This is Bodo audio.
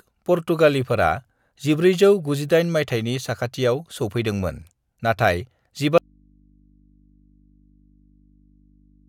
पुर्तगालीफोरा 1498 मायथाइनि साखाथियाव सौफैदोंमोन, नाथाय